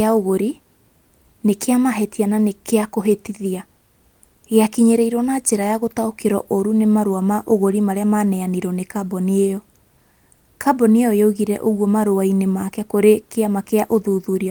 ũgũri... Nĩ kĩa mahĩtia na nĩ kĩa kũhĩtithia. Gĩakinyereiruo na njĩra ya gũtaũkĩrũo ũũru nĩ marũa ma ũgũri marĩa maneanirwo nĩ kambuni ĩo. kambuni ĩyo yoigire oguo marũa-inĩ make kũrĩ kĩama kĩa ũthuthuria